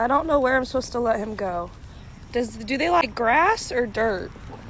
I don't know where I'm supposed to let him go. Does do they like grass or dirt?